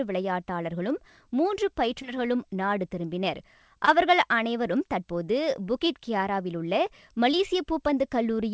விளையாட்டாளர்களும் மூன்று பயிற்றுநர்களும் நாடு திரும்பினர் அவர்கள் அனைவரும் தற்போது புகிட் கியாராவில் உள்ள மலேசிய பூப்பந்து கல்லூரியில்